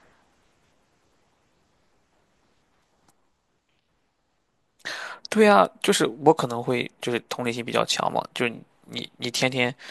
对呀，就是我可能会就是同理心比较强嘛，就是你你你天天